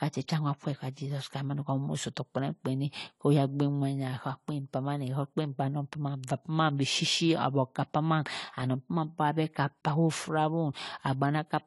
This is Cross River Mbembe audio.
ka chẹẹ kwa nwa kwe jesus christ mando amoh so ottok kpienangkpien ko oyagbin wanyah ha akpien kpaman ha akpien kpa onong vahsaman shi shi aborca kpaman anong kpaman ka be ka kpah ka agbanoka